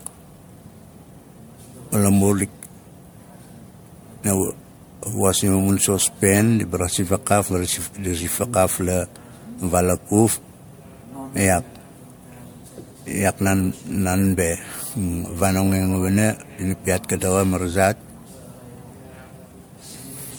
ma lamur wasim a mun sospen di baraasim fakaaf di rasi rasin fakaaf la vaala kufk. Iyaak naan naan be a vaanonging iwana dina piyaat ka daxa marazaat